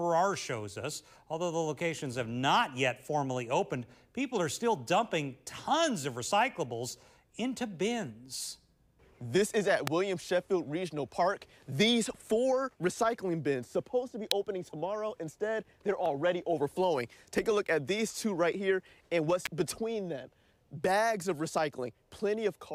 Farrar shows us, although the locations have not yet formally opened, people are still dumping tons of recyclables into bins. This is at William Sheffield Regional Park. These four recycling bins supposed to be opening tomorrow. Instead, they're already overflowing. Take a look at these two right here and what's between them. Bags of recycling, plenty of